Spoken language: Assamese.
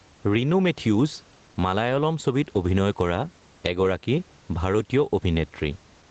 ৰীণু মেথিউছ মালয়ালম ছবিত অভিনয় কৰা এগৰাকী ভাৰতীয় অভিনেত্ৰী।